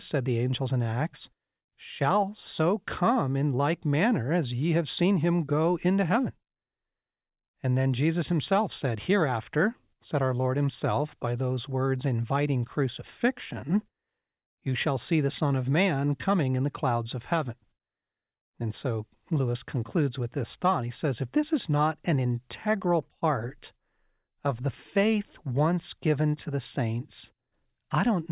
said the angels in Acts shall so come in like manner as ye have seen him go into heaven. And then Jesus himself said, Hereafter, said our Lord Himself by those words inviting crucifixion, You shall see the Son of Man coming in the clouds of heaven. And so Lewis concludes with this thought. He says, If this is not an integral part of the faith once given to the saints, I don't